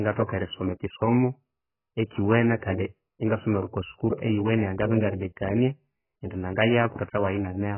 ingathoka erisoma ekisomo ekyuwene kandi inga somera okwa sukuru eyowene eya ngabya nga lengekania indi nangayako thatha wayi inianeho.